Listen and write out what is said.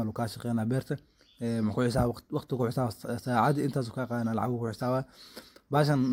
bu ka qadaya ,waqti bu kuhisabaya sacadi intas bu kuhisabaya, bahashan